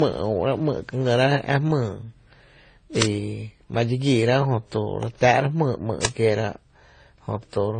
‘mýý’ ngýra’ ä’ jmyy idxi giirá’ jö tu re táá´rá’ jmyy ‘myy’, jö to re